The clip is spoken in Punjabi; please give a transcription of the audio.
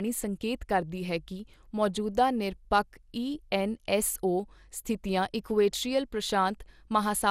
ਸੰਕੇਤ ਕਰਦੀ ਹੈ ਕਿ ਮੌਜੂਦਾ ਨਿਰਪੱਖ ਈਐਨਐਸਓ ਸਥਿਤੀਆਂ ਇਕੁਆਟੋਰੀਅਲ ਪ੍ਰਸ਼ਾਂਤ ਮਹਾਸਾਗਰ